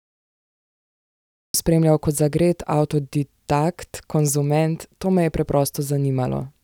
spremljal kot zagret avtodidakt, konzument, to me je preprosto zanimalo.